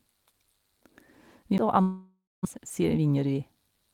Vi og sier Vinjerui.